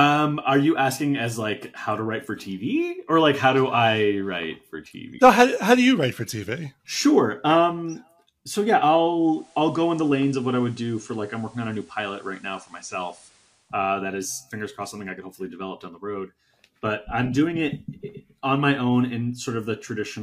Um, are you asking as like how to write for TV or like how do I write for TV? No, how, how do you write for TV? Sure. Um, so yeah, I'll I'll go in the lanes of what I would do for like I'm working on a new pilot right now for myself. Uh, that is fingers crossed something I could hopefully develop down the road. But I'm doing it on my own in sort of the traditional